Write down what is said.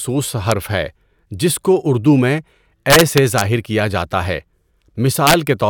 مخصوص حرف ہے جس کو اردو میں اَے سے ظاہر کیا جاتا ہے مثال کے طور